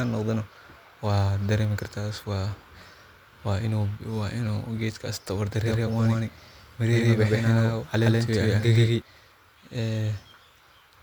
noqdana waa daremi kartaa waa inu geedkas tawar dari mirihi manoqeneyso linta wey angagi ee